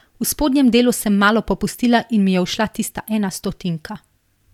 V spodnjem delu sem malo popustila in mi je ušla tista ena stotinka.